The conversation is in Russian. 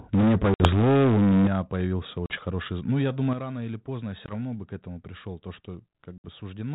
мне повезло, у меня появился очень хороший... Ну, я думаю, рано или поздно я все равно бы к этому пришел. То, что как бы суждено,